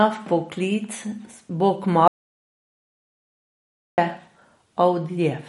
vpoklic bo kmalu audijev.